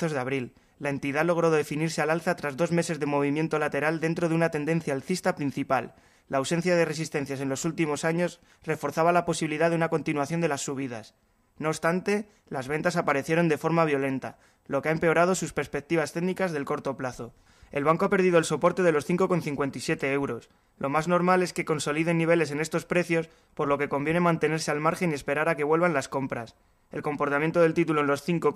de abril. La entidad logró definirse al alza tras dos meses de movimiento lateral dentro de una tendencia alcista principal. La ausencia de resistencias en los últimos años reforzaba la posibilidad de una continuación de las subidas. No obstante, las ventas aparecieron de forma violenta, lo que ha empeorado sus perspectivas técnicas del corto plazo. El banco ha perdido el soporte de los 5,57 euros. Lo más normal es que consoliden niveles en estos precios, por lo que conviene mantenerse al margen y esperar a que vuelvan las compras. El comportamiento del título en los